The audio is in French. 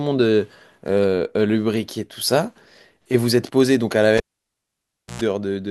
monde euh, euh, euh, le briquet, tout ça. Et vous êtes posé donc à la même l'odeur de, de